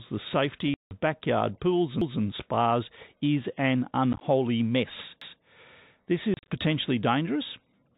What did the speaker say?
the safety of backyard pools and spas is an unholy mess. This is potentially dangerous